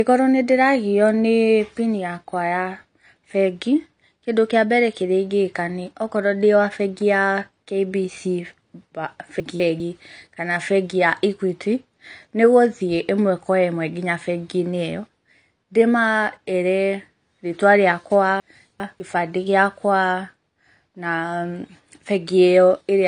Ingĩkorwo nĩ ndĩragio nĩ PIN yakwa ya bengi, kĩndũ kia mbere kĩrĩa ingĩĩka nĩ okorwo ndĩ wa bengi ya KBC, bengi, kana bengi ya Equity nĩgũthiĩ ĩmwe kwa ĩmwe nginya bengi-inĩ ĩyo ndĩmeere rĩtwa rĩakwa, gĩbandĩ gĩakwa na bengi ĩyo ĩrĩa